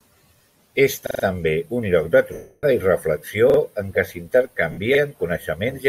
És també un lloc de trobada i reflexió en què s'intercanvien coneixements